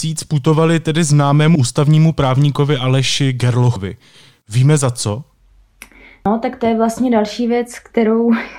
putovali tedy známému ústavnímu právníkovi Aleši Gerlochovi. Víme za co? No, tak to je vlastně další věc, kterou